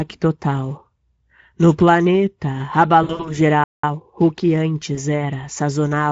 total. No planeta, abalou geral, o que antes era sazonal.